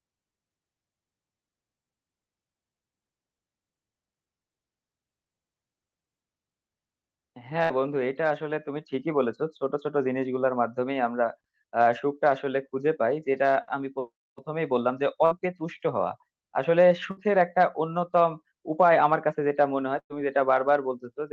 হ্যাঁ বন্ধু এটা আসলে তুমি ঠিকই বলেছো ছোট ছোট জিনিসগুলোর মাধ্যমেই আমরা আহ, সুখটা আসলে খুঁজে পাই যেটা আমি প্র- প্রথমেই বললাম যে অল্পে তুষ্ট হওয়া আসলে সুখের একটা অন্যতম উপায় আমার কাছে যেটা মনে হয় তুমি যেটা বারবার বলতেছো যে